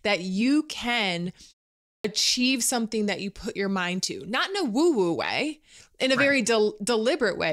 that you can achieve something that you put your mind to, not in a woo woo way, in a right. very deliberate way,